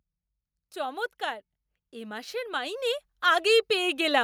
চমৎকার! এ মাসের মাইনে আগেই পেয়ে গেলাম।